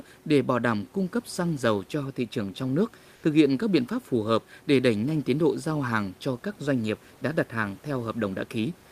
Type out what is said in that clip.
để bảo đảm cung cấp xăng dầu cho thị trường trong nước, thực hiện các biện pháp phù hợp để đẩy nhanh tiến độ giao hàng cho các doanh nghiệp đã đặt hàng theo hợp đồng đã ký.